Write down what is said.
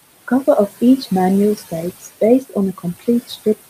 The cover of each manual states: "based on a complete stripdown